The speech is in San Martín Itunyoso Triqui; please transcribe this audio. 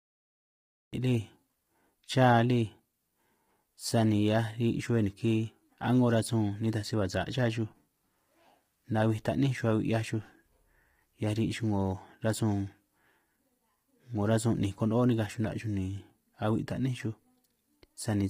nin' lí xa lí, sani hiaj ri' xuhue niki a'ngo rasun nitaj si hua sa' ya xuj nahuij taní xuj ahui', 'hiaj xuj 'hiaj ri' xuj 'ngo rasun 'ngo rasun 'níj kono'ó nikaj xuj 'na' xuj, ni ahui' taní xuj sani